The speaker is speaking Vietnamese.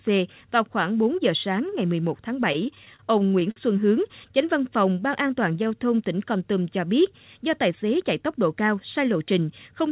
vào khoảng 4 giờ sáng ngày 11 tháng 7, ông Nguyễn Xuân Hướng, chánh văn phòng Ban an toàn giao thông tỉnh Con Tum cho biết, do tài xế chạy tốc độ cao, sai lộ trình, không